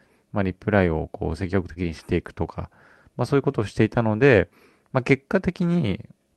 まあ、リプライをこう積極的にしていくとか、まあ、そういうことをしていたので、まあ、結果的に